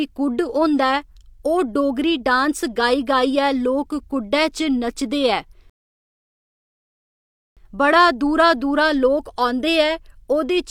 कुड्ड होंदा ऐ ओह् डोगरी डांस गाई गाइयै लोक कुड्डै च नचदे ऐ बड़ा दूरा दूरा लोक औंदे ऐ ओह्‌दे